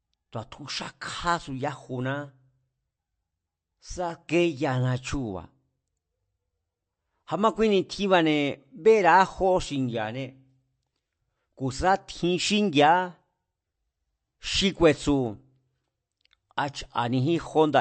tu̱a tjuxákjá su yajuná sá keyana chúu̱ba̱, a̱ma kui ni̱tjinba̱ne̱ béra̱á jó xingi̱a̱ané, ku̱ sá tjin xíngi̱a̱á xi ku̱e̱tsu̱ a cha̱nijí jó